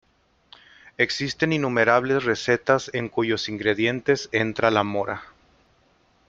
Existen innumerables recetas en cuyos ingredientes entra la mora.